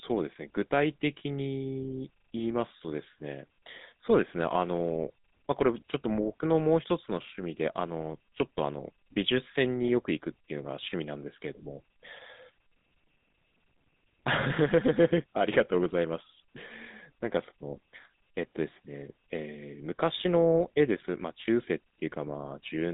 そうですね。具体的に言いますとですね、そうですね。あの、まあ、これちょっと僕のもう一つの趣味で、あの、ちょっとあの、美術展によく行くっていうのが趣味なんですけれども。ありがとうございます。なんかその、えっとですね、えー昔の絵です。まあ、中世っていうか、まあ、17